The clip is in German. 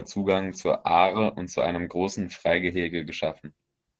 Zugang zur Aare und zu einem grossen Freigehege geschaffen.